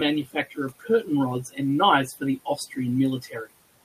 manufacturer of curtain rods and knives for the Austrian military.